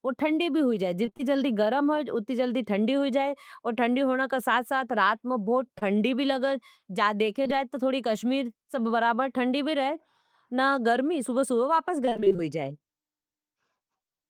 वो ठंडी भी हुई जाए। जितनी जल्दी गर्म है, उतनी जल्दी ठंडी हुई जाए। और ठंडी होना का साथ-साथ रात में बहुत ठंडी भी लगेज। जाए देखे जाए, तो थोड़ी कश्मीर सब बराबर ठंडी भी रहे, न गर्मी, सुबह सुबह वापस गर्मी हुई जाए।